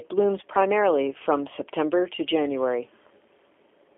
it blooms primarily from September to January.